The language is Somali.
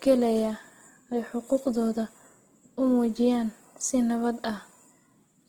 qaybgalaya ay xuquuqdooda u muujiyaan si nabad ah,